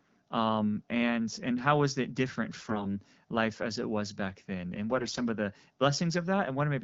Um, and and how is it different from life as it was back then? And what are some of the blessings of that, and what are maybe